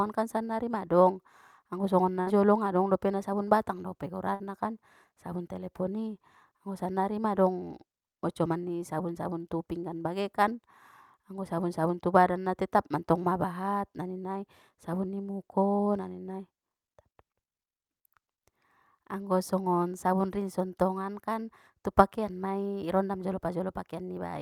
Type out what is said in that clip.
tongan kan sannari ma dong anggo songon na jolo ngadong dope na sabun batang dope gorarna kan sabun telepon i anggo sannari madong mocoman ni sabun-sabun tu pinggan bage anggo sabun-sabun tu badan na tetap mantong ma bahat na ninna i sabun ni muko na ninna i, anggo songon sabun rinso ntongan kan tu pakean ma i irondam jolo pajolo pakean niba